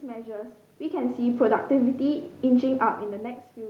measures we can see productivity inching up in the next few